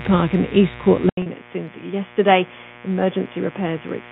Park and East Court Lane since yesterday. Emergency repairs are